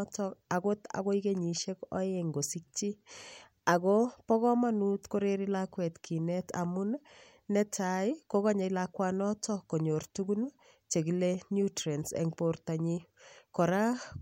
akot akoi kenyishek oeng ngosikchi ako po komonut koreri lakwet kinet amun netai kokonyei lakwanoto konyor tukun chekile nutrients eng borto nyii kora